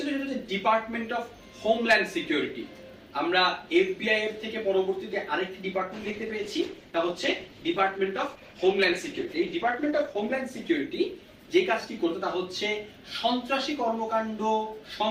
সেটা হচ্ছে department of homeland security আমরা এফবিআই এর থেকে পরবর্তীতে আরেকটি ডিপার্টমেন্ট দেখতে পেয়েছি তা হচ্ছে ডিপার্টমেন্ট অফ হোমল্যান্ড সিকিউরিটি এই ডিপার্টমেন্ট অফ হোমল্যান্ড সিকিউরিটি যে কাজটি করতে তা হচ্ছে সন্ত্রাসী কর্মকাণ্ড